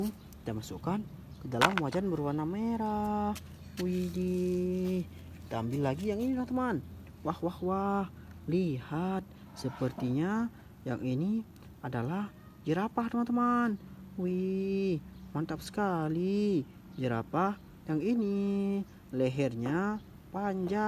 kita masukkan ke dalam wajan berwarna merah widih kita ambil lagi yang ini teman wah wah wah lihat sepertinya yang ini adalah jerapah teman-teman wih mantap sekali jerapah yang ini lehernya panjang